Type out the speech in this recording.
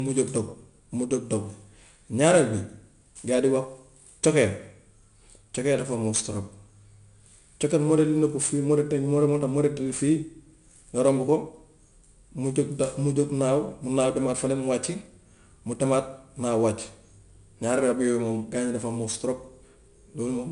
mu jóg toog mu jóg toog. Ñaareel bi gaa yi di wax cokkeer cokkeer dafa muus trop, cokkeer moo dee nekk fii moo dee të- moo dee nekk a moo dee tëdd fii nga romb ko mu jug da mu jug naaw mu naaw demaat feneen mu wàcc mu demaat naaw wàcc. Ñaari rab yooyu noonu gayin dafa muus trop loolu moos